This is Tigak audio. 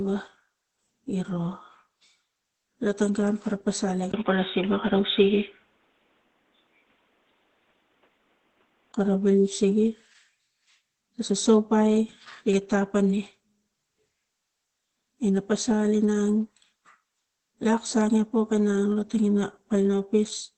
siva giro, la tang gun kara pasal e gi pala siva kareng sigi kara vili sigi, sosopai itang pani ina pasal inang lak sange put inang ina panla opis